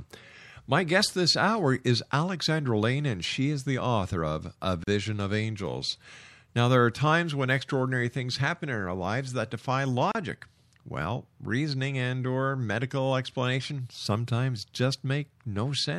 My guest this hour is Alexandra Lane, and she is the author of A Vision of Angels. Now, there are times when extraordinary things happen in our lives that defy logic. Well, reasoning and or medical explanation sometimes just make no sense.